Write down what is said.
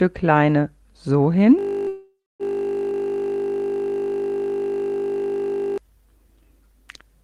Stück Leine so hin,